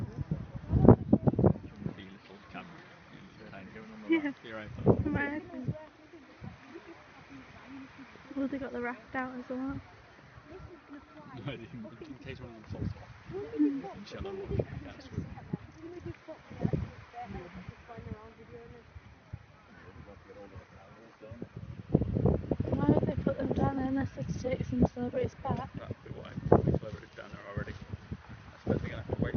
Well, they got the raft out as well. No, you one of them falls off. Why would they put them down unless it to take some celebrities back?